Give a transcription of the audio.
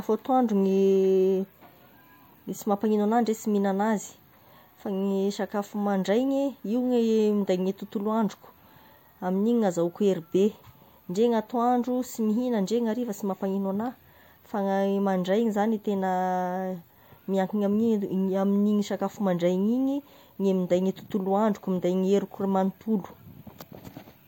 atoandro gne no sy mampagnino agnahy ndre sy mihignagna azy, fa ny sakafo mandreigny io no minday ny tontolo androko, amin'igny no azahoako hery be, ndre gny atoandro sy mihignany ndre gny hariva sy mampagnino agnahy, fa ny mandreigny zany tegna miankina amin'igny, miankina amin'iny sakafo mandreigny igny ny minday ny tontolo androko ny minday ny heriko iray manontolo.